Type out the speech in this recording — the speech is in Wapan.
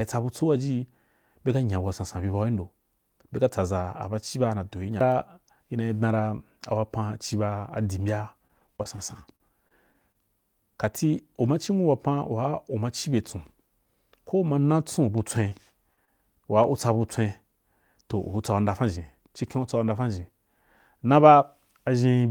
tsa butʃo aji beka tsaʒa a banci baa nado ki nyaken ina danra a wapan ciba a di mbya wasansan kati u ma ci nwu wapan waa uma cibe tson uma natson bu tswen waa u tsabu tswen toh u tsau ndafan jini ci kem u tsau ndafam jini naba aʒhen